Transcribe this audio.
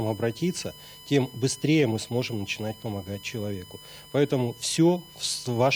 обратится, тем быстрее мы сможем начинать помогать человеку. Поэтому все в ваших